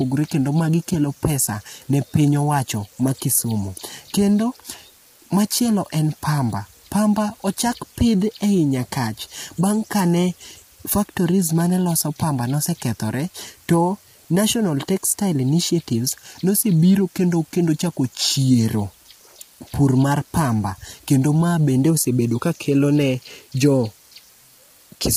opogore. Kendo magi kelo pesa ne piny owacho ma Kisumu. Kendo machielo en pamba. Pamba ochak pidh ei Nyakach. Bang' ka ne factories maneloso pamba nosekethore, to National Textile Initiatives nosebiro kendo kendo ochak ochiero pur mar pamba. Kendo ma bende osebedo ka kelone jo